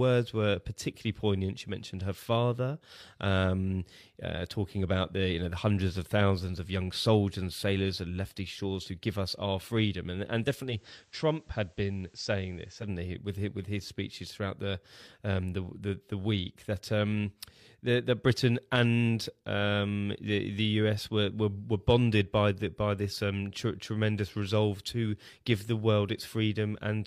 words were particularly poignant. She mentioned her father, um, uh, talking about the you know the hundreds of thousands of young soldiers and sailors and lefty shores who give us our freedom, and and definitely Trump had been saying this, hadn't he, with his, with his speeches throughout the um, the, the the week that um, that Britain and um, the the US were, were, were bonded by the, by this um, tr- tremendous resolve to give the world its freedom and